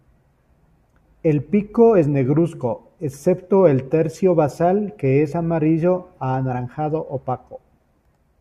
El pico es negruzco, excepto el tercio basal que es amarillo a anaranjado opaco.